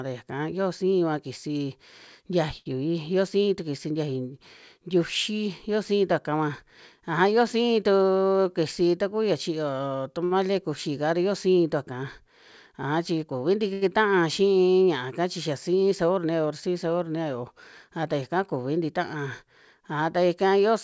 ra yaka yoo sinva kisi ntiayui, yoo siin tu kuisi ntiayu ntiuxi, yo siin tuakava, aja yio sii tuu kisi ta ku ya chiyo tamale kuxika ra yio siin tuaka, aja chi kuvi tikitaa xii ña'aka chi xa siin sabor niya'yo ra siin sabor niya'yo a ta ya ika kuvi ntitaa, aj ta ika yoo